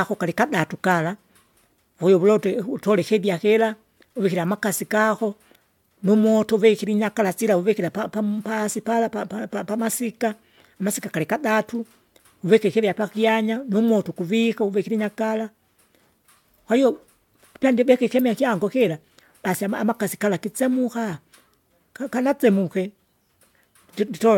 galikadatu kala, wiwulote utolye ikibya kira, uvikire amakasi gako, numoto uvikire inyakara sila uvikira pa- pamu pasi pala pa- pa- pa- pamasika, amasika galikadatu, ukika ikirya pakyanya, numoto ukuvika uvikire inyakara. Kwahiyo pya ndeveke ikime kyangu kira, basi ama- amakasi kala kisemuka, ka- kanasemuke, nditi nditola